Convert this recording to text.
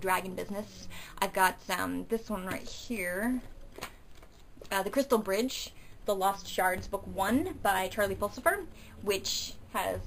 Dragon Business. I've got um, this one right here, uh, The Crystal Bridge, The Lost Shards, Book 1 by Charlie Pulsipher, which has